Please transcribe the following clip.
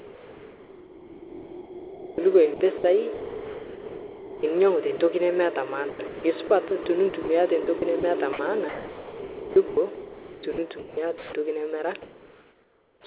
mpisai teninyangu tentoki nemeeta maana misupat tenintumia tentoki nemeeta maana kuliko tenintumia tentoki nemera